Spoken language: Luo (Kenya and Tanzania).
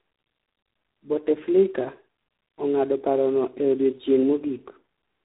bouteflika ong'ado parono e odiechieng' mogik